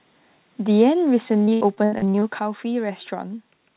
Deeann recently opened a new Kulfi restaurant